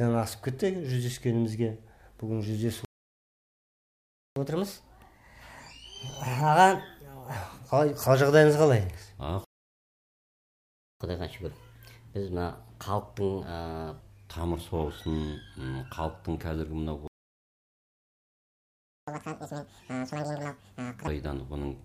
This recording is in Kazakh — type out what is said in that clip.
айдан асып кетті жүздескенімізге бүгін жүздесіп отырмыз аға қалай, қал жағдайыңыз қалай а құдайға шүкір біз мына халықтың ә, тамыр соғысын халықтың қазіргі мынау болып жатқан несімен сонан кейінгі мынау құдайдан оның